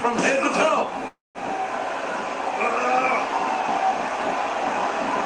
from head to toe.